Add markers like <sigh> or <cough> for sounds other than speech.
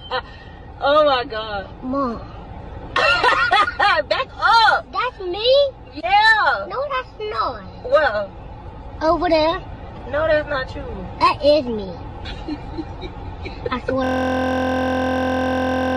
oh my god. Mom. <laughs> Back up. That's me? Yeah. No, that's not. Well. Over there? No, that's not you. That is me. <laughs> I swear